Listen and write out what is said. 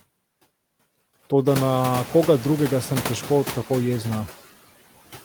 Toda na koga drugega sem težko tako jezna.